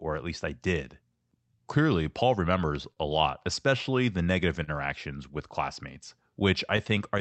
or at least I did. Clearly, Paul remembers a lot, especially the negative interactions with classmates which I think are